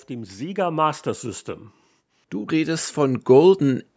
dem Sega Master System. Du redest von Golden